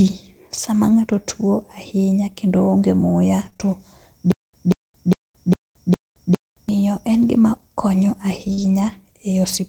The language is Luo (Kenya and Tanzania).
pii sama ma ng'ato tuo ahinya kendo oonge muya to Omiyo en gima konyo ahinya e